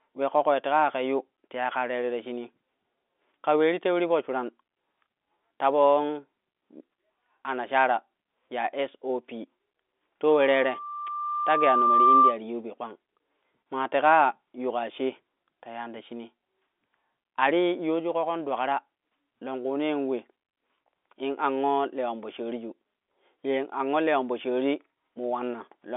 We ƙoƙoi teka ya ke yu ti yai kaa tera ta shinii ka ulee ti twei ti po shuran ta po anashara ya sop to ule tere ta geyanno me ti india ti yiu bi koang, maa teka ya yu kaa shee ta yani ta shinii ati yiwaju ƙoƙon dulakro longkunee in ulee in ango lewan poshaariju, yen ango lewan poshaari ma ulanna